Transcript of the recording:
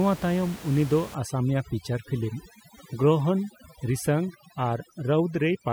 ᱱᱚᱣᱟ ᱛᱟᱭᱚᱢ, ᱩᱱᱤ ᱫᱚ ᱚᱥᱚᱢᱤᱭᱟ ᱯᱷᱤᱪᱟᱨ ᱯᱷᱤᱞᱤᱢ ᱜᱨᱚᱦᱚᱚᱱ, ᱨᱤᱥᱟᱝ ᱟᱨ ᱨᱚᱣᱩᱫᱽ ᱨᱮᱭ ᱯᱟᱴ